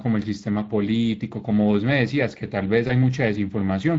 como el sistema político, como vos me decías, que tal vez hay mucha desinformación